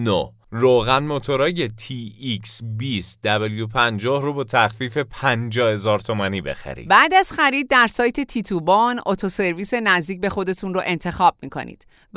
9 روغن موتورای TX20W50 رو با تخفیف 50 هزار تومانی بخرید. بعد از خرید در سایت تیتوبان سرویس نزدیک به خودتون رو انتخاب میکنید